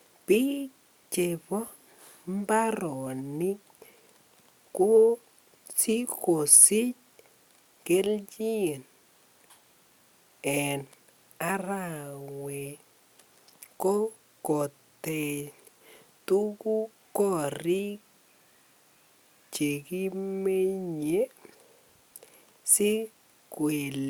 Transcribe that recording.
Biik chebo mbarenik ko sikosich kelchin en arawet ko kotech tukuk korik chekimenye sikeliboni